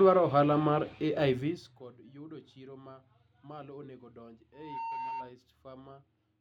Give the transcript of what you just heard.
madwaro ohala mar AIVs kod yudo chiro ma malo onego donj ei formalised farmer